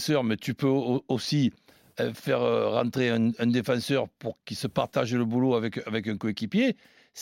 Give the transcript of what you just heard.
mais tu peux aussi faire rentrer un, défenseur pour qu'il se partage le boulot avec, avec un coéquipier.